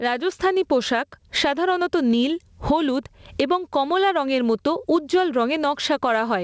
রাজস্থানী পোশাক সাধারণত নীল, হলুদ এবং কমলা রঙের মতো উজ্জ্বল রঙে নকশা করা হয়।